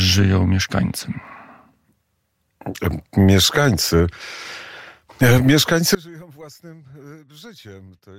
żyją mieszkańcy? Mieszkańcy Mieszkańcy